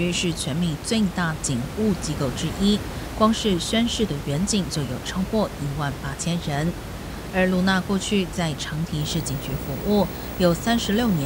是全美最大警务机构之一，光是宣誓的远景就有超过一万八千人。而卢娜过去在长提市警局服务有三十六年